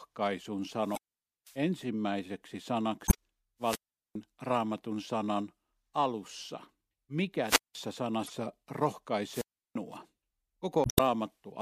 rohkaisun sanoja. Ensimmäiseksi sanaksi raamatun sanan alussa. Mikä tässä sanassa rohkaisee minua? Koko raamattu